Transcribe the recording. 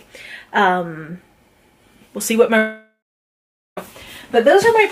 Um, we'll see what my But those are my